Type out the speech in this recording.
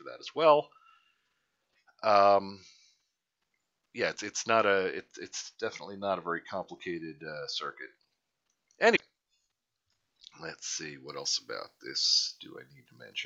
that as well. Um, yeah, it's it's not a it, it's definitely not a very complicated uh, circuit. Anyway, let's see what else about this do I need to mention.